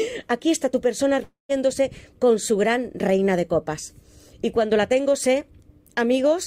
aquí está tu persona reuniéndose con su gran reina de copas. Y cuando la tengo sé, amigos,